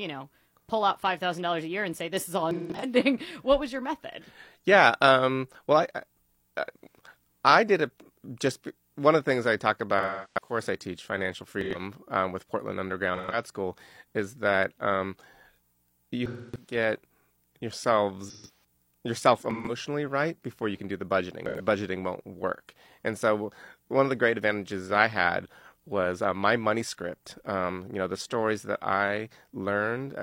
you know pull out five thousand dollars a year and say this is all I'm spending. what was your method? Yeah. Um, well, I, I, I did a just one of the things I talk about in the course I teach, financial freedom, um, with Portland Underground Grad School, is that um, you have to get yourselves yourself emotionally right before you can do the budgeting, or the budgeting won't work. And so, one of the great advantages I had was uh, my money script. Um, you know, the stories that I learned uh,